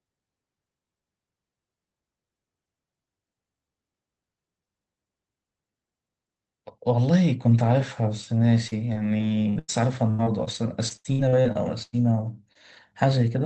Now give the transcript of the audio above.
والله كنت عارفها بس ناسي يعني لسه عارفها النهاردة أصلا أستينا باين أو أسينا أو حاجة زي كده